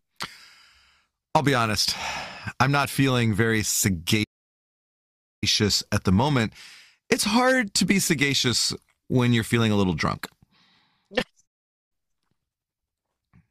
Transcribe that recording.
I'll be honest. I'm not feeling very sagacious at the moment. It's hard to be sagacious when you're feeling a little drunk.